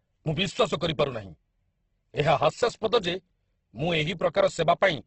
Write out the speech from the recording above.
ମୁଁ ବିଶ୍ୱାସ କରିପାରୁନାହିଁ! ଏହା ହାସ୍ୟାସ୍ପଦ ଯେ ମୁଁ ଏହି ପ୍ରକାର ସେବା ପାଇଁ